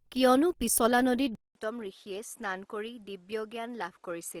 কিয়নো পিছলা নদীত গৌতম ঋষিয়ে স্নান কৰি দিব্যজ্ঞান লাভ কৰিছিল